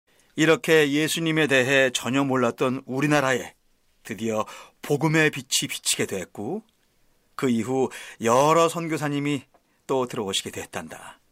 이렇게 예수님에 대해 전혀 몰랐던 우리나라에 드디어 복음의 빛이 비치게 됐고 그 이후 여러 선교사님이 또 들어오시게 됐단다.